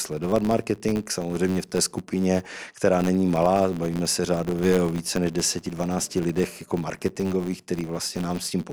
sledovat marketing, samozřejmě v té skupině, která není malá, bavíme se řádově o více než 10-12 lidech jako marketingových, který vlastně nám s tím